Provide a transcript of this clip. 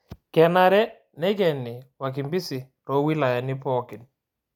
Kenare neikeni wakimbisi too wilayani pooki